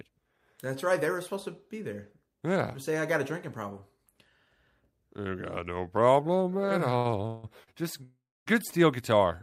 That's right. They were supposed to be there. Yeah. Say I got a drinking problem. You got no problem at all. Just good steel guitar.